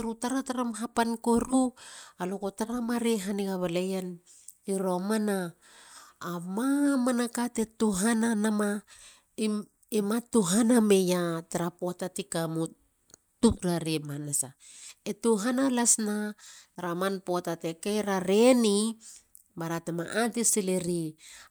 turu taratara hapan koru. alu go tara marei haniga baleien. I romana a mamanaka e tuhana nama. e ma tuhana meya tara poata te kamo tuburare manasa. e tuhana has na tara man poata te kerereni bara tema atesileri